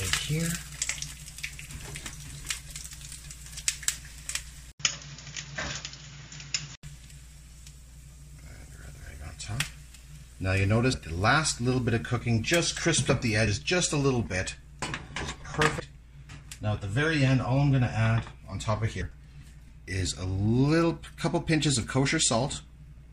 egg here. Now you notice that the last little bit of cooking just crisped up the edges just a little bit, which is perfect. Now at the very end, all I'm gonna add on top of here is a little couple pinches of kosher salt